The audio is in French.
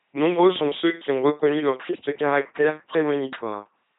nombreux sont ceux qui ont reconnu leur triste caractère prémonitoire.